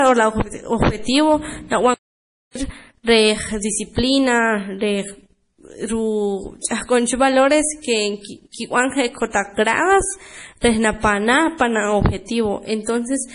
o la objetivo nab'an reh disciplinas reh ruu' ch'ahqom cha valores ke nkib'an je' kotaq gradas reh napana pan a objetivo entonces